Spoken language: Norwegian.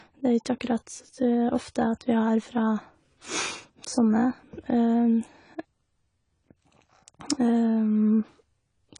Det er ikke akkurat t ofte at vi har fra sånne